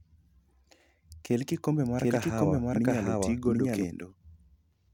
Kel kikombe mar kahawa minyalo ti godo kendo.